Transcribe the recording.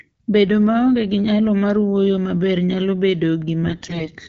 Bedo maonge gi nyalo mar wuoyo maber nyalo bedo gima tek.